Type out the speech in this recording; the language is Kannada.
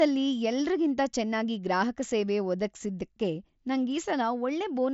ಎಲ್ರಿಗಿಂತ ಚೆನ್ನಾಗಿ ಗ್ರಾಹಕ ಸೇವೆ ಒದಗ್ಸಿದ್ದಕ್ಕೆ ನಂಗೀಸಲ ಒಳ್ಳೆ